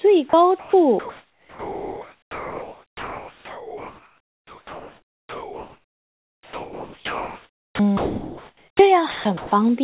最高处。嗯，这样很方